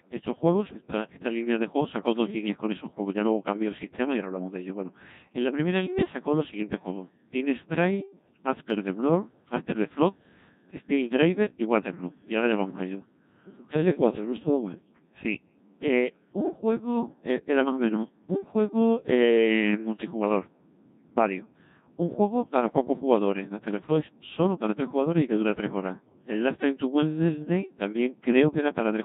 estos juegos, estas líneas de juegos, sacó dos líneas con esos juegos, ya luego cambió el sistema y ahora hablamos de ello. Bueno, en la primera línea sacó los siguientes juegos, Teen Trail, After the Flow, After the Flood, Steel Driver y Waterloo. Y ahora ya vamos a ello. 3 de 4, no estuvo mal. Sí. Eh, un juego, eh, era más o menos, un juego eh, multijugador, varios. Un juego para pocos jugadores. After the Flood es solo para tres jugadores y que dura tres horas el Last Train to Wednesday también creo que era para tres